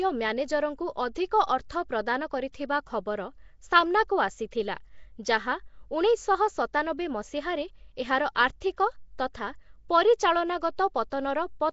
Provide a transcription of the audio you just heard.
ମ୍ୟାନେଜରଙ୍କୁ ଅଧିକ ଅର୍ଥ ପ୍ରଦାନ କରିଥିବା ଖବର ସାମ୍ନାକୁ ଆସିଥିଲା, ଯାହା ଉଣେଇଶଶହ ସତାନବେ ମସିହାରେ ଏହାର ଆର୍ଥିକ ତଥା ପରିଚାଳନାଗତ ପତନର